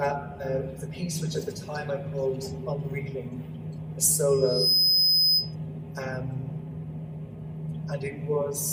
That uh, the piece which at the time I called On a solo. Um, and it was,